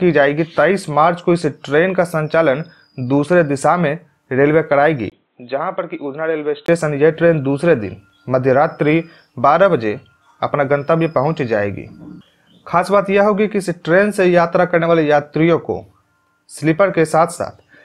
की जाएगी तेईस मार्च को इस ट्रेन का संचालन दूसरे दिशा में रेलवे कराएगी जहां पर कि उधना रेलवे स्टेशन यह ट्रेन दूसरे दिन मध्य रात्रि बारह बजे अपना गंतव्य पहुंच जाएगी खास बात यह होगी कि इस ट्रेन से यात्रा करने वाले यात्रियों को स्लीपर के साथ साथ